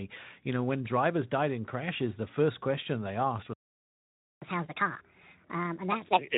You know, when drivers died in crashes, the first question they asked was, How's the car? Um, and that's, it's